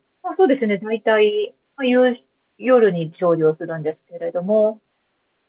まあ、そうですね。大体、まあ、夕夜に調理をするんですけれども、